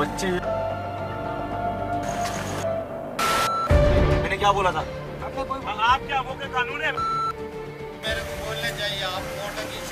बच्चे मैंने क्या बोला था आपने कोई आप क्या वो के कानून है मेरे चाहिए